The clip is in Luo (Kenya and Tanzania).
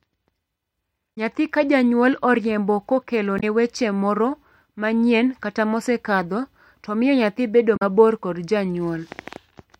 Nyathi ka janyuol oriembo kokelone wach moro manyien kata mosekadho to miyo nyathi bedo mabor kod janyuol.